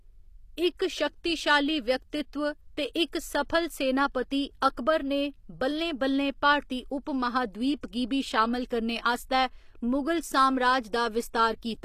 इक शक्तिशाली व्यक्तित्व ते इक सफल सेनापति अकबर ने बल्लें बल्लें भारती उपमहाद्वीप गी बी शामल करने आस्तै मुगल सामराज का विस्तार कीता।